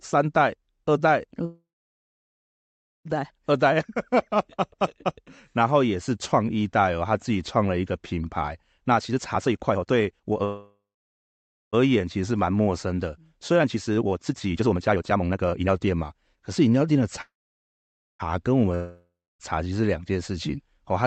三代、二代、二代、二代，然后也是创一代哦，他自己创了一个品牌。那其实茶这一块哦，对我而言，其实是蛮陌生的。虽然其实我自己就是我们家有加盟那个饮料店嘛。可是饮料店的茶跟我们茶其实是两件事情哦，它